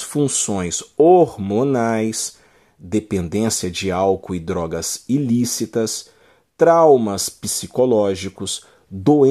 disfunções hormonais, dependência de álcool e drogas ilícitas, traumas psicológicos,